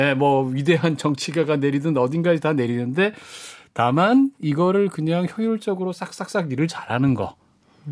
예, 뭐 위대한 정치가가 내리든 어딘가에 다 내리는데 다만 이거를 그냥 효율적으로 싹싹싹 일을 잘하는 거.